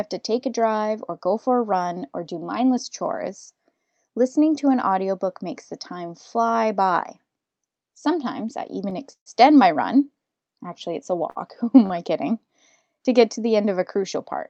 have to take a drive or go for a run or do mindless chores, listening to an audiobook makes the time fly by. Sometimes I even extend my run actually, it's a walk, who am I kidding? to get to the end of a crucial part.